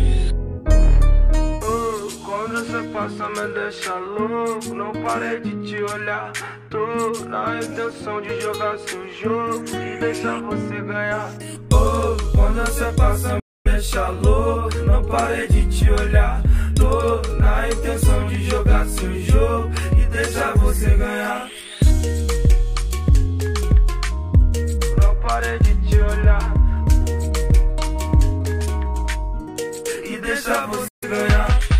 passa me deixa louco Não parei de te olhar Tô na intenção de jogar seu jogo E deixar você ganhar oh, Quando você passa deixa louco Não parei de te olhar Tô na intenção de jogar seu jogo E deixar você ganhar Não parei de te olhar E deixar você ganhar